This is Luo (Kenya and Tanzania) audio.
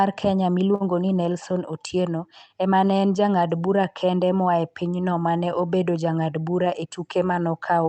mar Kenya miluongo ni Nelson Otieno ema ne en jang'ad bura kende moa e pinyno ma ne obedo jang'ad bura e tuke ma nokawo